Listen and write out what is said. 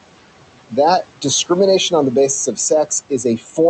that discrimination on the basis of sex is a formal